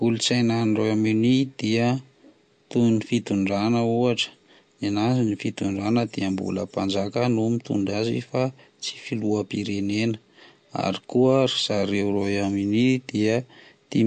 kolotsaina any Royaume-Uni dia toin'ny fitondrana ohatra nenazy ny fitondrana de mbola mpanjaka no mitondra azy fa tsy filoham-pirenena, ary koa ry zareo Royaume-Uni dia tia